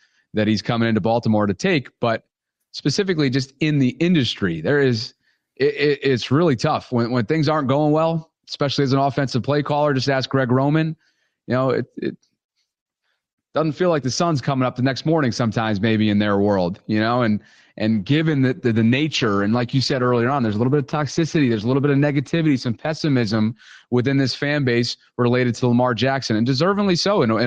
that he's coming into Baltimore to take, but specifically just in the industry. There is, it, it, it's really tough when, when things aren't going well, especially as an offensive play caller. Just ask Greg Roman. You know, it, it doesn't feel like the sun's coming up the next morning sometimes, maybe in their world, you know, and and given the, the, nature, and like you said earlier on, there's a little bit of toxicity, there's a little bit of negativity, some pessimism within this fan base related to Lamar Jackson, and deservingly so in, in